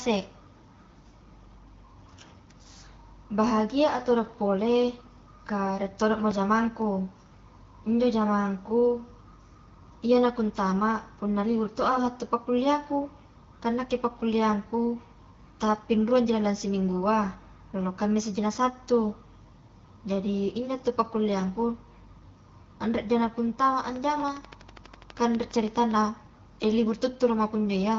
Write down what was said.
hase, bahagia a todo pole ka rie todomo jamangku, injo jamangku iya na kuntama punna libur toa hattu pakkuliaku, kan nakke pakkulliangku ta pinruangji lalang siminggua, allo kammisiji na sattu, jadi injo hattu pakkulliangku anreja na kuntama ajama, kan rie caritanna liburu tuttuma kunjo iya.